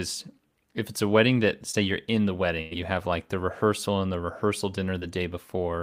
because if it's a wedding that say you're in the wedding, you have like the rehearsal and the rehearsal dinner the day before